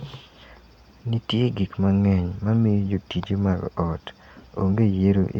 Nitie gik mang`eny mamiyo jotije mag ot onge yiero